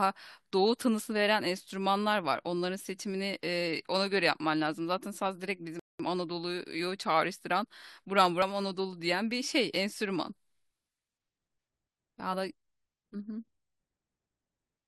doğu tınısı veren enstrümanlar var. Onların seçimini e, ona göre yapman lazım. Zaten saz direkt bizim Anadolu'yu çağrıştıran, buram buram Anadolu diyen bir şey, enstrüman. Vallahi...